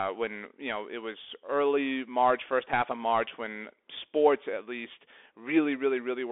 when, you know, it was early March, first half of March, when sports at least really, really, really were